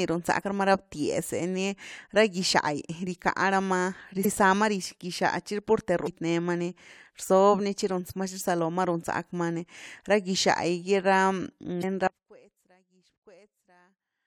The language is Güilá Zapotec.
run zack rama ra btiez’e, ni ra gix’agy ricá rama, rizá ma gix’á tchi purthe riet ne ma ni rzob ni tchi rzalo ma run zack ma ni, ra gix’a gyxten ra